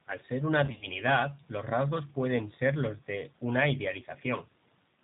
Al ser una divinidad los rasgos pueden ser los de una idealización.